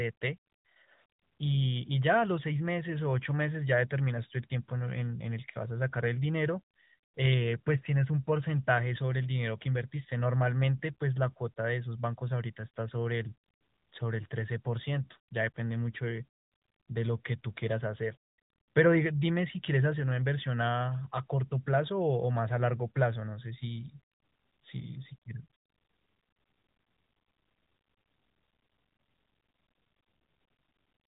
CDT. Y, y ya a los seis meses o ocho meses ya determinas tú el tiempo en, en- en el que vas a sacar el dinero. eh, pues tienes un porcentaje sobre el dinero que invertiste. Normalmente, pues la cuota de esos bancos ahorita está sobre el, sobre el trece por ciento, Ya depende mucho de de lo que tú quieras hacer. Pero di- dime si quieres hacer una inversión a, a corto plazo o, o más a largo plazo, no sé si, si, si quieres.